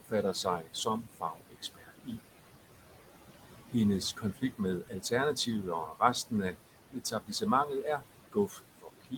opfatter sig som fagekspert i. Hendes konflikt med Alternativet og resten af etablissementet er guf for